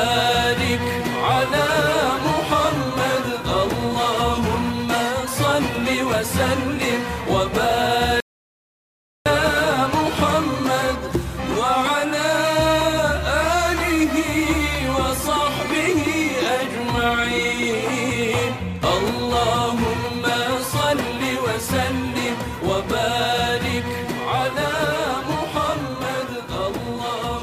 وسلم وبارك على محمد وعلى آله وصحبه أجمعين اللهم صل وسلم وبارك على محمد اللهم